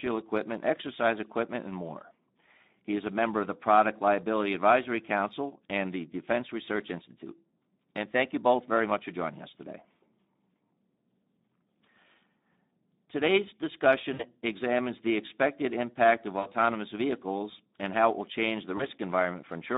equipment, exercise equipment, and more. He is a member of the Product Liability Advisory Council and the Defense Research Institute. And thank you both very much for joining us today. Today's discussion examines the expected impact of autonomous vehicles and how it will change the risk environment for